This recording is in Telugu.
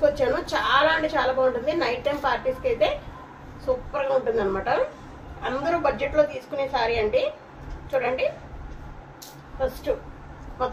తీసుకొచ్చాను చాలా అంటే చాలా బాగుంటుంది నైట్ టైం పార్టీస్కి అయితే సూపర్గా ఉంటుంది అనమాట అందరూ బడ్జెట్లో తీసుకునే సారీ అండి చూడండి ఫస్ట్